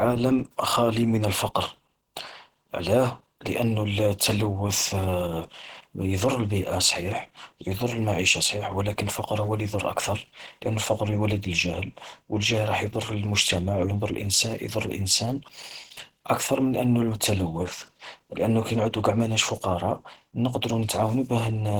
عالم خالي من الفقر. علاه؟ لأنو التلوث يضر البيئة صحيح، يضر المعيشة صحيح، ولكن الفقر هو اللي يضر أكثر. لأن الفقر يولد الجهل، والجهل راح يضر المجتمع، ويضر الإنسا يضر الإنسان، أكثر من أنو التلوث، لأنه كي نعودو قاع ماناش فقاراء، نقدرو نتعاونو باه